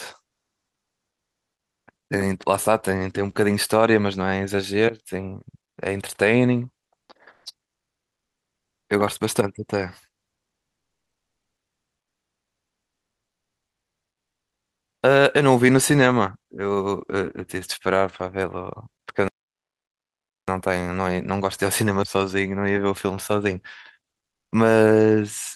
Tem, lá está, tem, tem um bocadinho de história, mas não é exagero. Tem, é entertaining. Eu gosto bastante até. Ah, eu não o vi no cinema. Eu, eu, eu tive de esperar para vê-lo. Porque eu não tenho, não, é- não gosto de ir ao cinema sozinho, não ia ver o filme sozinho. Mas